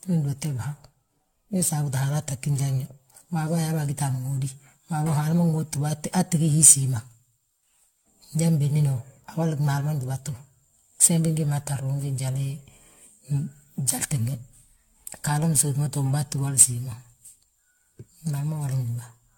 ge gdúbatu ge bihabu wee sabuti haalaa tta gi nyaan yo. Waabo ayaa bo agita mŋóodi, waabo haala ŋóoti bo, aa tti gí hii símaŋ. Njan binnín wo, awali gmaali ma gdúba tu, sembi gimaa tta ruŋ gi njali gim be, ghaala nsóoti wali bo aa tti wali síimaŋ, gmaalu ma wali gdúba.